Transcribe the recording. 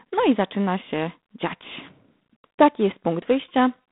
no i zaczyna się dziać. Taki jest punkt wyjścia.